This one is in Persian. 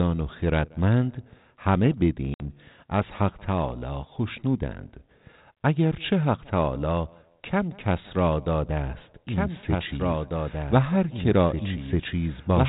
و خردمند همه بدین از حق تعالی خشنودند اگرچه حق تعالی کم کس را داده است این سه چیز و هر که را این سه چیز